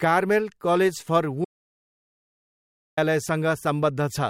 Carmel college for विश्वविद्यालयसँग सम्बद्ध छ।